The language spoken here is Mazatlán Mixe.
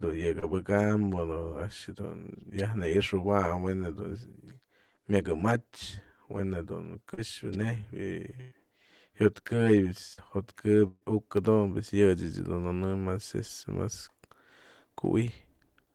jadun ya'ak abëka'am jadun a'ax dun yajnë'ixawayn we'en jë dun myakëmatyë we'en du'u kë'xë nei'ijp jyatkëy pues jotkëpy je uk jadun yë ech dun nëne'ëm mas este kuwi'ij.